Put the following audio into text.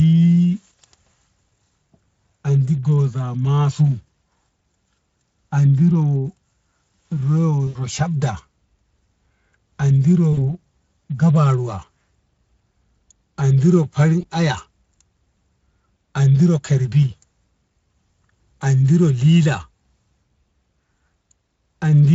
andii andi gozamasu andi ro- roo- roshapda andi ro gabaruwa andi ro farin aya andi ro kerbi andi ro lila